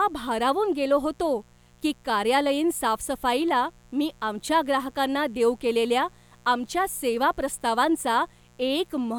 भारावून गेलो होतो की कार्यालयीन साफसफाईला मी आमच्या ग्राहकांना देऊ केलेल्या आमच्या सेवा प्रस्तावांचा एक